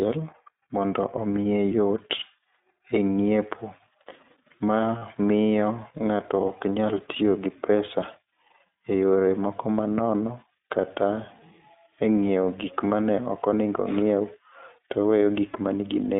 mondo omiye yot e nyiepo. Ma miyo ng'ato ok nyal tiyo gi pesa e yore moko ma nono kaka e nyiewo gik maneno konego ong'iew, toweyo gik manigi